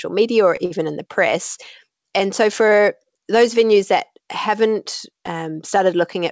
media or even in the press. And so, for those venues that haven't um, started looking at